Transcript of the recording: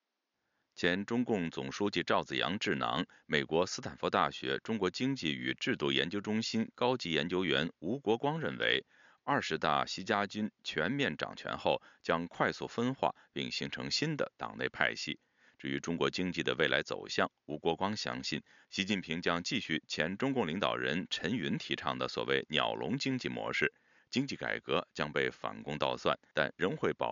前中共总书记赵子阳智囊、美国斯坦福大学中国经济与制度研究中心高级研究员吴国光认为，二十大习家军全面掌权后将快速分化，并形成新的党内派系。至于中国经济的未来走向，吴国光相信，习近平将继续前中共领导人陈云提倡的所谓“鸟笼经济”模式。经济改革将被反攻倒算，但仍会保